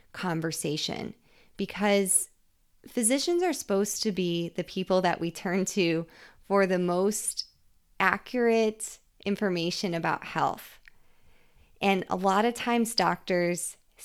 conversation because physicians are supposed to be the people that we turn to for the most accurate information about health. And a lot of times, doctors